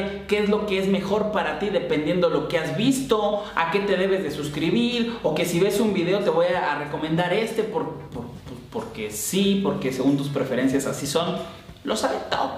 qué es lo que es mejor para ti dependiendo lo que has visto, a qué te debes de suscribir, o que si ves un video te voy a recomendar este porque sí, porque según tus preferencias así son. Lo sabe todo.